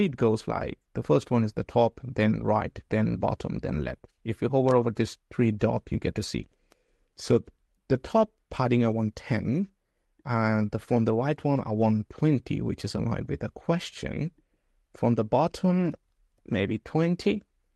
it goes like the first one is the top, then right, then bottom, then left. If you hover over this three dot, you get to see. So the top padding, I want 10 and from the right one, I want 20, which is aligned with the question. From the bottom, maybe 20.